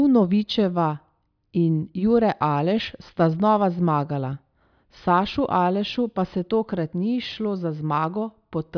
Mičunovičeva in Jure Aleš sta znova zmagala, Sašu Alešu pa se tokrat ni izšlo za zmago po